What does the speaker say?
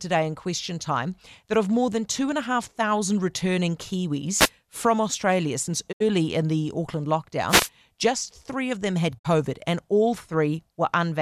today in question time that of more than 2,500 returning Kiwis from Australia since early in the Auckland lockdown, just three of them had COVID and all three were